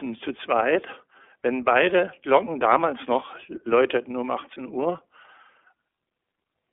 zu zweit, wenn beide Glocken damals noch läuteten um 18 Uhr